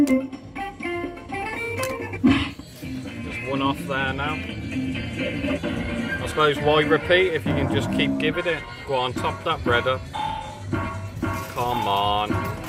Just one off there now. I suppose why repeat if you can just keep giving it. Go on, top that bread up. Come on.